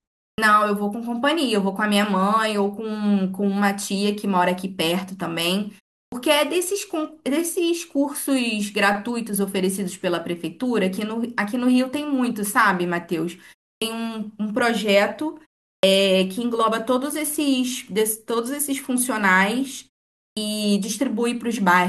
Não, eu vou com companhia, eu vou com a minha mãe ou com, com uma tia que mora aqui perto também, porque é desses, con- desses cursos gratuitos oferecidos pela prefeitura, que no, aqui no Rio tem muito, sabe, Matheus? Tem um, um projeto é, que engloba todos esses, des- todos esses funcionais e distribui para os bairros,